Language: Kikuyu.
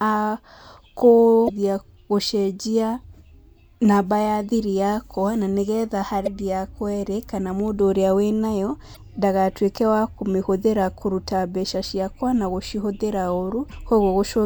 a kũhotithia gũcenjia namba ya thiri yakwa, na nĩgetha harĩa kandi yakwa ĩrĩ, kana mũndũ ũrĩa wĩnayo, ndagatuĩke wa kũmĩhũthĩra kũruta mbeca ciakwa, na gũcihũthĩra ũru, kwoguo